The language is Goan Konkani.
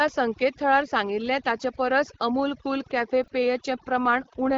संकेतथळार सांगिल्लें ताचे परस अमूल कूल कॅफे पेय चें प्रमाण उणें